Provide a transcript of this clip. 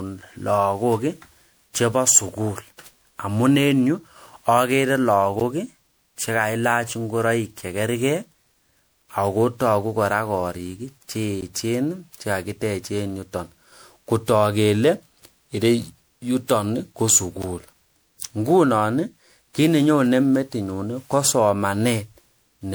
lokok kii chebo sukul amun en ireyuu okere lokok kii chekailach ingoroik chekergee ako toku koraa korik kii cheyechen chekakitech en yuton kotok kele ireyuton nii ko sukul, nguno nii kit nenyone metinyun ko somenet